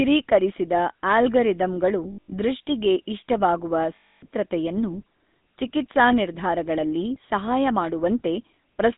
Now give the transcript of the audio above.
ಸ್ಥಿರೀಕರಿಸಿದ ಅಲ್ಗಾರಿದಮ್‌ಗಳು ದೃಷ್ಟಿಗೆ ಇಷ್ಟವಾಗುವ ಸಚಿತ್ರತೆಯನ್ನು ಚಿಕಿತ್ಸಾ ನಿರ್ಧಾರಗಳಲ್ಲಿ ಸಹಾಯ ಮಾಡುವಂತೆ